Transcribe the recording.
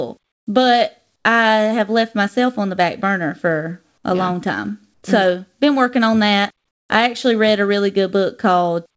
but I have left myself on the back burner for a yeah. long time. Mm-hmm. So, mm-hmm. been working on that. I actually read a really good book called